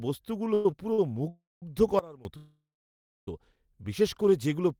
বস্তুগুলো পুরো মুগ্ধ করার মতো, বিশেষ করে যেগুলো